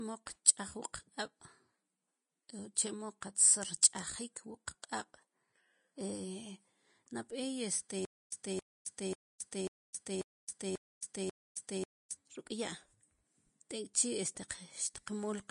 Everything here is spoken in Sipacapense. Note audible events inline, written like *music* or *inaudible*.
qch'aj wu qq'ab' chemo qatz rch'ajik wu qq'ab' *hesitation* nab'ey este ruk' ya' tek'chi xtqmul